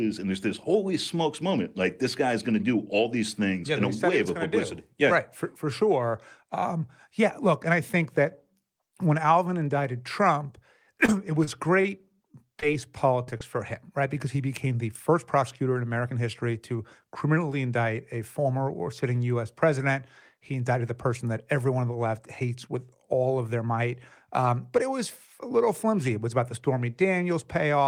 and there's this holy smokes moment. Like this guy is going to do all these things yeah, in a wave of publicity. Do. Yeah, right, for, for sure. Um, yeah, look, and I think that when Alvin indicted Trump, it was great base politics for him, right? Because he became the first prosecutor in American history to criminally indict a former or sitting U.S. president. He indicted the person that everyone on the left hates with all of their might. Um, but it was a little flimsy. It was about the Stormy Daniels payoff,